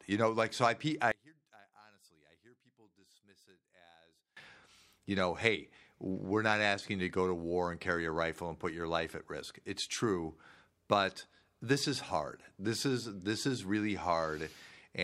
You know, like so. I I hear I, honestly, I hear people dismiss it as, you know, hey, we're not asking you to go to war and carry a rifle and put your life at risk. It's true, but this is hard. This is this is really hard